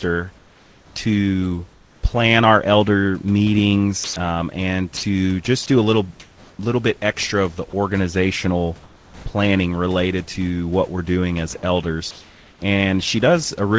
to plan our elder meetings um, and to just do a little little bit extra of the organizational planning related to what we're doing as elders. And she does a